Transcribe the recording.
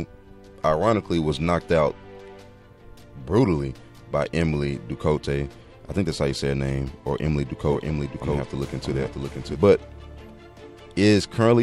ironically was knocked out brutally by Emily Ducote. I think that's how you say her name, or Emily Ducote. I'm gonna have to look into that. But is currently